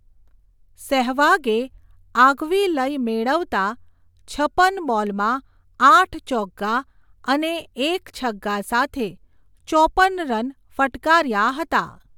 સેહવાગે આગવી લય મેળવતા, છપન બોલમાં આઠ ચોગ્ગા અને એક છગ્ગા સાથે ચોપન રન ફટકાર્યા હતા.